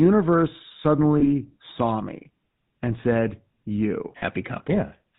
universe suddenly saw me and said, You. Happy couple. Yeah.